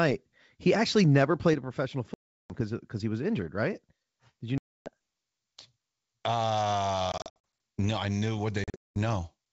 night. He actually never played a professional football because because he was injured. Right? Did you Uh, no, I knew what they no.